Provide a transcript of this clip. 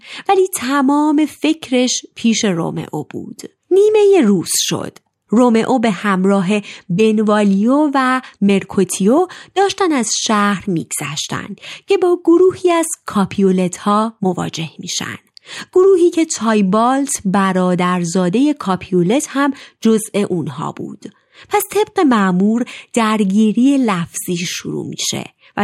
ولی تمام فکرش پیش رومئو بود نیمه روز شد رومئو به همراه بنوالیو و مرکوتیو داشتن از شهر میگذشتند که با گروهی از کاپیولت ها مواجه میشن گروهی که تایبالت برادرزاده کاپیولت هم جزء اونها بود پس طبق معمور درگیری لفظی شروع میشه و